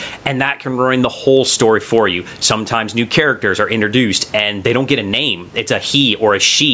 And that can ruin the whole story for you. Sometimes new characters are introduced and they don't get a name. It's a he or a she.